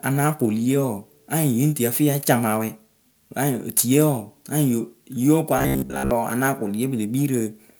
anaa koŋye wɔɔ anyɩŋ yɨŋ tɨ yǝ fɩɩ yacamawɛ anyɩŋ otuiye wɔɔ anyɩŋ yo yɨyookuŋ anyɩ pɨla lɔ anaa koŋye pɨle kpiirɨ